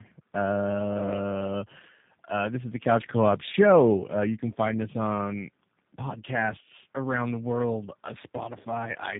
Uh, uh, this is the Couch Co-op Show. Uh, you can find us on podcasts around the world: uh, Spotify,